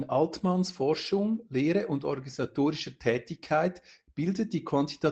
Altmanns Forschung, Lehre und organisatorischer Tätigkeit bildet die Quantitative